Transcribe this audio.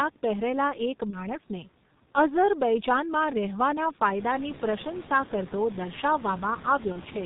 પહેરેલા એક માણસને અઝરબૈજાનમાં રહેવાના ફાયદાની પ્રશંસા કરતો દર્શાવવામાં આવ્યો છે.